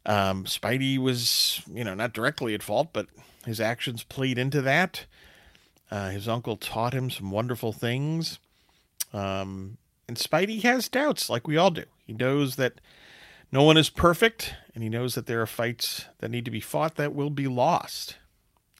Um, Spidey was, you know, not directly at fault, but his actions played into that. Uh, his uncle taught him some wonderful things. Um, and Spidey has doubts, like we all do. He knows that no one is perfect, and he knows that there are fights that need to be fought that will be lost.